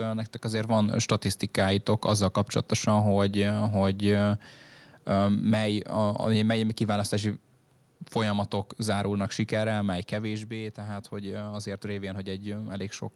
nektek azért van statisztikáitok azzal kapcsolatosan, hogy, hogy mely, a, mely kiválasztási folyamatok zárulnak sikerrel, mely kevésbé, tehát hogy azért révén, hogy egy elég sok